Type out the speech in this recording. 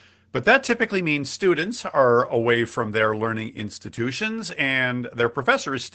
But that typically means students are away from their learning institutions and their professor is